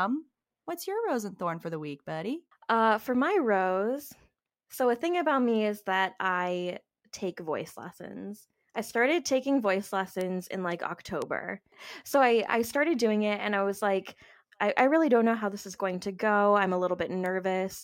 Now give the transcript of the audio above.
what's your rose and thorn for the week, buddy? Uh, for my rose, so, a thing about me is that I take voice lessons. I started taking voice lessons in like October. So, I, I started doing it and I was like, I, I really don't know how this is going to go. I'm a little bit nervous.